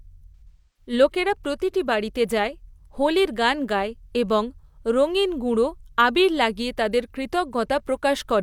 লোকেরা প্রতিটি বাড়িতে যায়, হোলির গান গায় এবং রঙিন গুঁড়ো, আবীর, লাগিয়ে তাদের কৃতজ্ঞতা প্রকাশ করে।